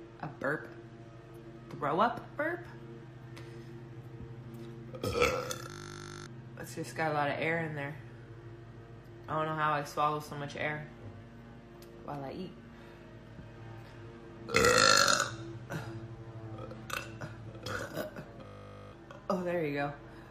a burp, throw up burp. It's just got a lot of air in there. I don't know how I swallow so much air while I eat. Oh, there you go.